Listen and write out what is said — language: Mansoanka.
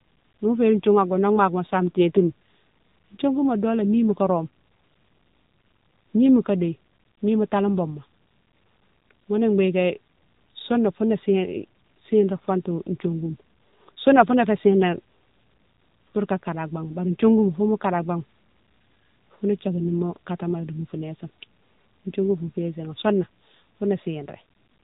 nimo férine thiougouma a baghma nogue makoma same tignétima thiouguma dolé ni moka rome, ni moka déye, mine mo talane bouma ghounné bigué souna founé chig, chig-ré fontou thiougouma, souna founé fé sigane pourou ka kade ni a baghma bari thiougouma foune nimo kade ni a baghma foune thiaganimo katama di moufinésema, thiougouma foune fiyé séne, souna founé chig-ré.